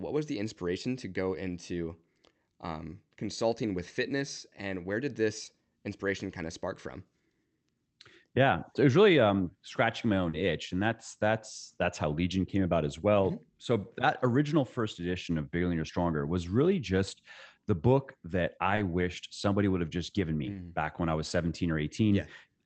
what was the inspiration to go into um, consulting with fitness, and where did this inspiration kind of spark from? Yeah, so it was really um, scratching my own itch, and that's that's that's how Legion came about as well. Mm-hmm. So that original first edition of Bigger Leaner Stronger was really just the book that I wished somebody would have just given me mm. back when I was 17 or 18. Yeah